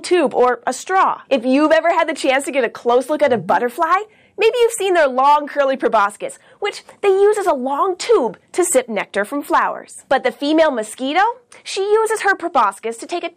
tube or a straw. If you've ever had the chance to get a close look at a butterfly, Maybe you've seen their long curly proboscis, which they use as a long tube to sip nectar from flowers. But the female mosquito? She uses her proboscis to take a